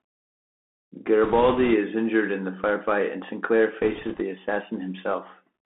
Garibaldi is injured in the firefight and Sinclair faces the assassin himself.